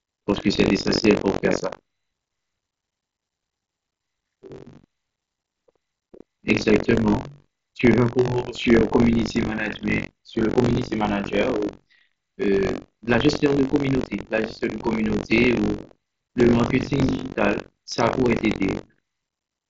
parce que c'est essentiel pour faire ça. Exactement. Tu veux un cours sur community management, sur le community manager, euh, euh, la gestion de communauté, la gestion de communauté ou le marketing digital, ça pourrait t'aider.